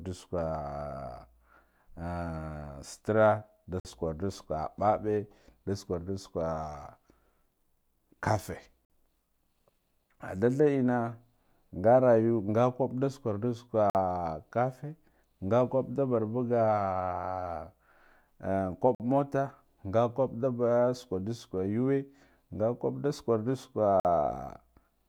sukwa sitira da sukwardu sukwa ɓaɓe da sukwa ardu sukwa kafe a dalda ina nga rayu nga kaɓ da sakwardu sukwa kafe nga koɓ da barbuga ahh ehh koɓ mota nga koɓ da ba da sukwada sukwa yuwa nga kaɓ da sukwardu